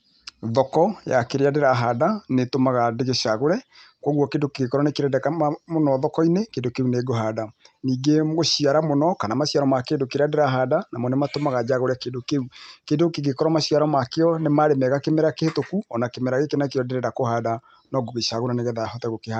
Thoko ya kĩrĩa ndĩrahanda nĩtũmaga ndĩgĩcagũre kwoguo kĩndũ angĩkorwo nĩkĩrendeka mũno thokoinĩ kĩndũ kĩu nĩngũhanda nĩngĩ gũciara mũno kana maciaro ma kĩndũ kĩrĩa ndĩrahanda namo nĩmatũmaga njagũre kĩndũ kĩu. Kĩndũ kĩngĩkorwo maciara makĩo nĩmarĩ mega kĩmera kĩhĩtũku ona kĩmera gĩkĩ nakĩo ndĩrenda kũhanda nongĩgĩcagũra nĩgetha hote kũgĩcagũra nĩgetha hote kũhanda